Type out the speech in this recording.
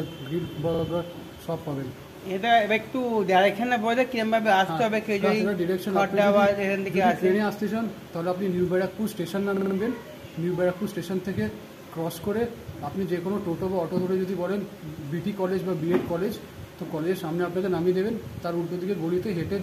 গিগবার্গার সব পাবেন এটা এবার একটু বলে আসতে হ্যাঁ। হবে ট্রেনে আসতে চান তাহলে আপনি নিউ স্টেশন নামবেন নিউ স্টেশন থেকে ক্রস করে আপনি টোটো বা অটো ধরে যদি বলেন বিটি কলেজ বা বিএড কলেজ তো কলেজের সামনে আপনাকে নামিয়ে দেবেন তার উল্টো দিকে গলিতে হেঁটে